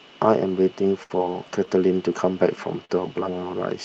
I am waiting for Caitlin to come back from Telok Blangah Rise